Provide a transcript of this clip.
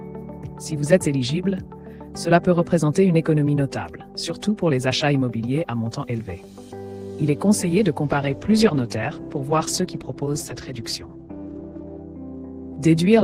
Si vous êtes éligible, cela peut représenter une économie notable, surtout pour les achats immobiliers à montant élevé. Il est conseillé de comparer plusieurs notaires pour voir ceux qui proposent cette réduction. Déduire